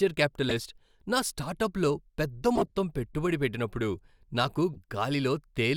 capitalist నా స్టార్టప్లో పెద్ద మొత్తం పెట్టుబడి పెట్టినప్పుడు నాకు గాలిలో